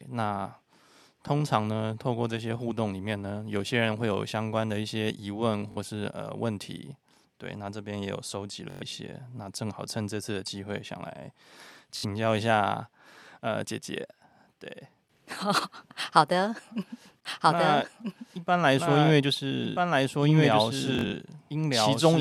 那通常呢，透过这些互动里面呢，有些人会有相关的一些疑问或是呃问题。对，那这边也有收集了一些，那正好趁这次的机会，想来请教一下，呃，姐姐，对，好的。那一般来说，因为就是音疗是其中